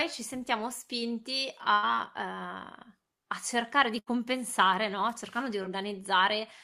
ci sentiamo spinti a, uh, a cercare di compensare, no? cercando di organizzare